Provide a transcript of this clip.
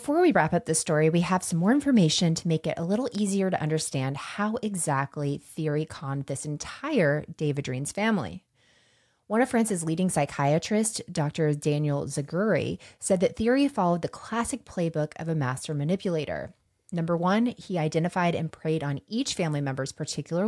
before we wrap up this story, we have some more information to make it a little easier to understand how exactly Thierry conned this entire David family. One of France's leading psychiatrists, Dr. Daniel Zagury, said that Thierry followed the classic playbook of a master manipulator. Number one, he identified and preyed on each family member's particular